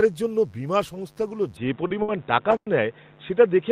জন্য বীমা সংস্থাগুলো যে পরিমাণ টাকা নেয় সেটা দেখে আমি হাঁ